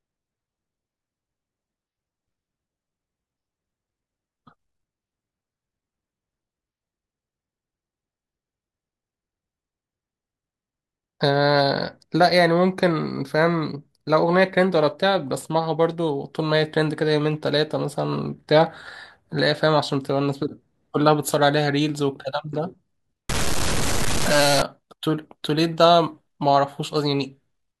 آه لا يعني ممكن فاهم لو أغنية ترند ولا بتاع بسمعها برضو طول ما هي ترند كده يومين تلاتة مثلا بتاع لا فاهم عشان تبقى الناس بت- كلها بتصور عليها ريلز والكلام ده آه تول- توليد ده معرفوش أصلا يعني